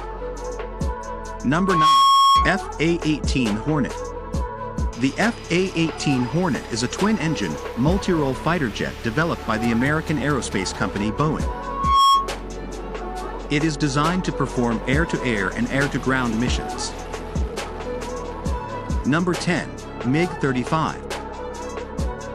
Number 9. F-A-18 Hornet. The F-A-18 Hornet is a twin-engine, multi-role fighter jet developed by the American aerospace company Boeing. It is designed to perform air-to-air -air and air-to-ground missions. Number 10. MiG-35